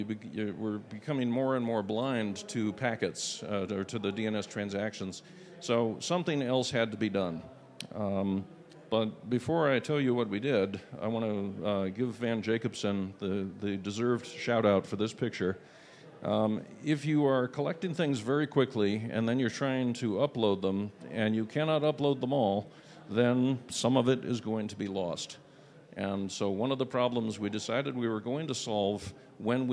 be, you, we're becoming more and more blind to packets uh, or to the DNS transactions. So something else had to be done. Um, but before I tell you what we did, I want to uh, give Van Jacobson the, the deserved shout out for this picture. Um, if you are collecting things very quickly and then you're trying to upload them and you cannot upload them all, then some of it is going to be lost. And so one of the problems we decided we were going to solve when